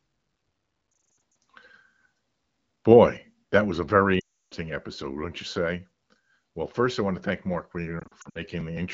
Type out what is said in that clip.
Boy, that was a very interesting episode, wouldn't you say? Well, first, I want to thank Mark Wiener for making the